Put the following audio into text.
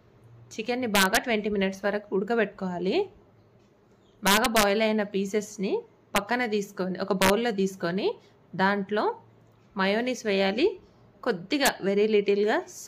చికెన్ని బాగా twenty minutes వరకు ఉడకబెట్టుకోవాలి బాగా బాయిల్ అయిన పీసెస్ని పక్కన తీసుకొని ఒక బౌల్లో తీసుకొని దాంట్లో మయోనీస్ వేయాలి కొద్దిగా వెరీ లిటిల్గా